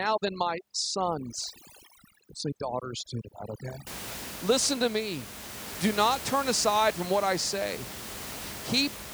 Now then, my sons, we'll say daughters too tonight, okay? Listen to me do not turn aside from what I say. Keep